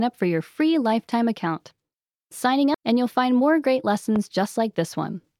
up for your free lifetime account. Signing and you'll find more great lessons just like this one.